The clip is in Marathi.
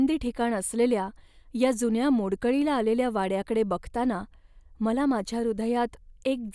ठिकाण असलेल्या या जुन्या मोडकळीला आलेल्या वाड्याकडे बघताना मला माझ्या हृदयात एक